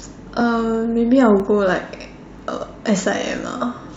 uh maybe I would go like uh S_I_M lah